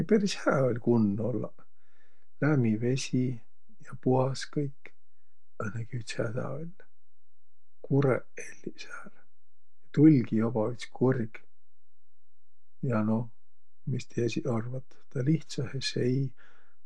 peris hää oll' kunn ollaq. Lämmi vesi ja puhas kõik. Õnnõgi üts hädä oll' – kurõq essiq sääl. Tull'gi joba üts kurg. Ja no mis ti esiq arvat? Tä lihtsähe sei